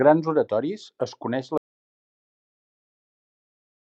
grans oratoris, es coneix partitura